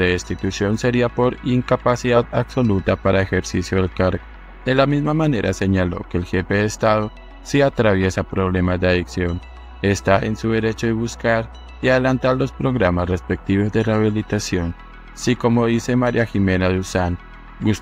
destitución sería por incapacidad absoluta para ejercicio del cargo. De la misma manera señaló que el jefe de Estado, si atraviesa problemas de adicción, está en su derecho de buscar y adelantar los programas respectivos de rehabilitación. Si como dice María Jimena de Usán,